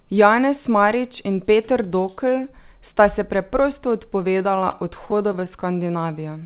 Janez Marič in Peter Dokl sta se preprosto odpovedala odhodu v Skandinavijo.